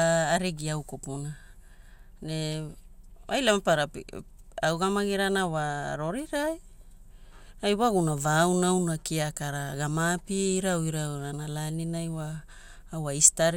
arigi au kopuna? Ne waila maparara augamgirana wa rorirai. A iwaguna va aunaauna kiakara gama api irau iraurana laaninai wa au wa Easter